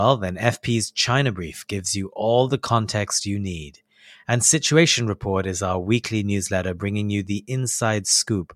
Well, then FP's China Brief gives you all the context you need. And Situation Report is our weekly newsletter bringing you the inside scoop